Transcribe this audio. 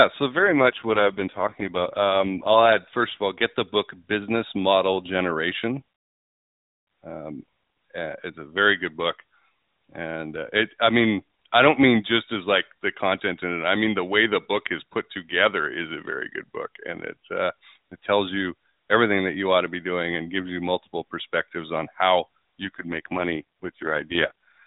so very much what I've been talking about. Um, I'll add first of all, get the book Business Model Generation. Um, eh, it's a very good book, and uh, it. I mean, I don't mean just as like the content in it. I mean the way the book is put together is a very good book, and it uh, it tells you everything that you ought to be doing and gives you multiple perspectives on how you could make money with your idea,